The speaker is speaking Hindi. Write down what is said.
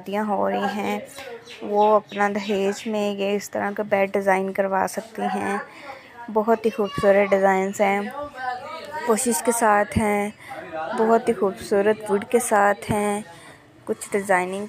शादियां हो रही हैं वो अपना दहेज में ये इस तरह का बेड डिज़ाइन करवा सकती हैं बहुत ही खूबसूरत डिज़ाइंस हैं कोशिश के साथ हैं बहुत ही खूबसूरत वुड के साथ हैं कुछ डिज़ाइनिंग